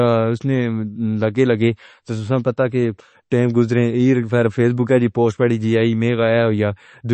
اس نے لگے لگے تو سنا پتا کے ٹائم گزرے یہ فیس بک پوسٹ پڑھی جی میں آیا ہوں یا